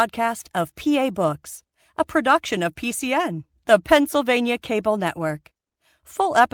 podcast of PA Books, a production of PCN, the Pennsylvania Cable Network. Full